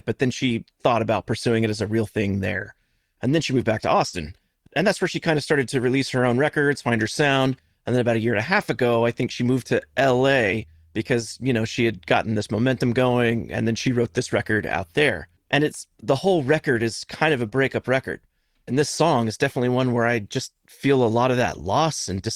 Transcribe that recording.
but then she thought about pursuing it as a real thing there. And then she moved back to Austin and that's where she kind of started to release her own records, find her sound. And then about a year and a half ago, I think she moved to LA because, you know, she had gotten this momentum going and then she wrote this record out there. And it's the whole record is kind of a breakup record. And this song is definitely one where I just feel a lot of that loss and